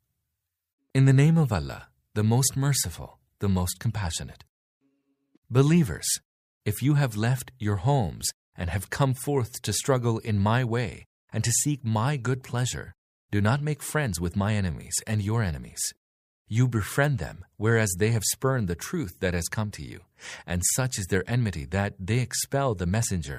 In the name of Allah, the Most Merciful, the Most Compassionate. Believers, if you have left your homes and have come forth to struggle in my way and to seek my good pleasure, do not make friends with my enemies and your enemies. You befriend them, whereas they have spurned the truth that has come to you, and such is their enmity that they expel the messenger